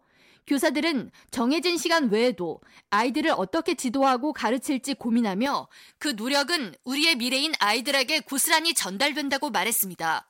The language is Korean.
교사들은 정해진 시간 외에도 아이들을 어떻게 지도하고 가르칠지 고민하며 그 노력은 우리의 미래인 아이들에게 고스란히 전달된다고 말했습니다.